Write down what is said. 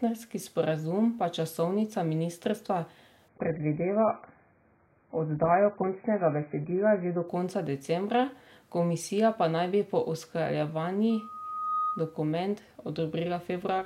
partnerski sporazum pa časovnica ministrstva predvideva oddajo končnega besedila že do konca decembra, komisija pa naj bi po usklajevanjih dokument odobrila februarja